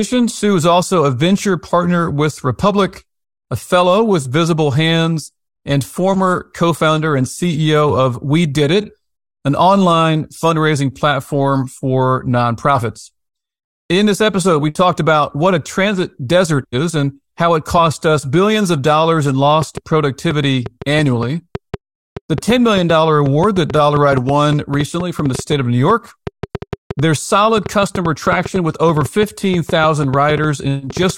addition, Sue is also a venture partner with Republic, a fellow with Visible Hands, and former co founder and CEO of We Did It, an online fundraising platform for nonprofits. In this episode, we talked about what a transit desert is and how it costs us billions of dollars in lost productivity annually, the $10 million award that Dollaride won recently from the state of New York. their solid customer traction with over 15,000 riders in just